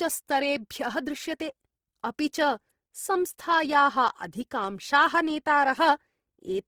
उच्चस्तरेभ्यः दृश्यते, अपि च संस्थायाः अधिकांशाः नेतारः